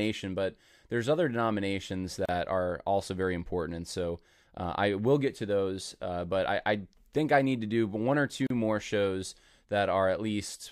but there's other denominations that are also very important. And so I will get to those, but I, I think I need to do one or two more shows that are at least